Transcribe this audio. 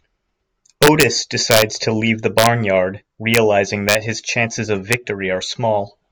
Otis decides to leave the barnyard, realizing that his chances of victory are small.